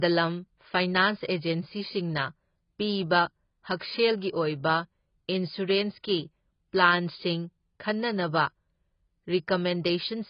finance ꯑꯦꯖꯦꯟꯁꯤꯁꯤꯡꯅ ꯄꯤꯕ ꯍꯛꯁꯦꯜꯒꯤ ꯑꯣꯏꯕ ꯏꯟꯁꯨꯔꯦꯟꯁꯀꯤ ꯄ꯭ꯂꯥꯟꯁꯤꯡ ꯈꯟꯅꯅꯕ ꯔꯤꯀꯃꯦꯟꯗꯦꯁꯟꯁꯤꯡ